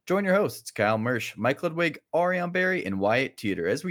Join your hosts, Kyle Mersch, Mike Ludwig, Ariane Barry, and Wyatt Teeter, as we